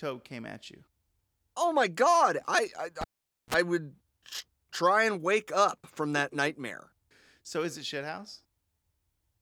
Toad came at you? Oh my god! I I, I would try and wake up from that nightmare. So is it shithouse?